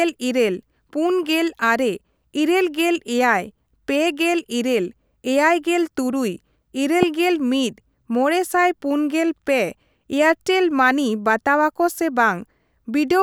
ᱤᱨᱟᱹᱞ, ᱯᱩᱱᱜᱮᱞ ᱟᱨᱮ, ᱤᱨᱟᱹᱞ ᱜᱮᱞ ᱮᱭᱟᱭ, ᱯᱮ ᱜᱮᱞ ᱤᱨᱟᱹᱞ, ᱮᱭᱟᱭ ᱜᱮᱞ ᱛᱩᱨᱩᱭ, ᱤᱨᱟᱹᱞ ᱜᱮᱞ ᱢᱤᱛ, ᱢᱚᱬᱮ ᱥᱟᱭ ᱯᱩᱱ ᱜᱮᱞ ᱯᱮ ᱮᱭᱟᱨᱴᱮᱞ ᱢᱟᱹᱱᱤ ᱵᱟᱛᱟᱣᱟ ᱠᱚ ᱥᱮ ᱵᱟᱝ ᱵᱤᱰᱟᱹᱣ